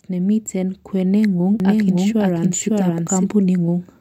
nemiten en kwenengung ak insurance itab campuningung